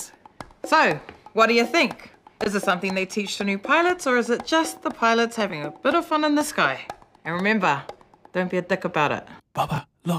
So, what do you think? Is it something they teach to new pilots or is it just the pilots having a bit of fun in the sky? And remember, don't be a dick about it. Baba,